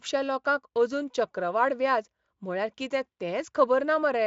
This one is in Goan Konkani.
खुबश्या लोकांक अजून चक्रवाड व्याज म्हळ्यार कितें तेंच खबर ना मरे.